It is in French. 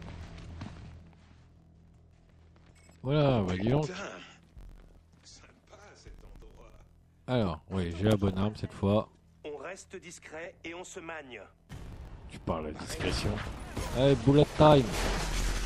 Voilà, bah dis donc. Alors, oui, j'ai la bonne arme cette fois. On reste discret et on se magne. Tu parles à la discrétion. Allez, bullet time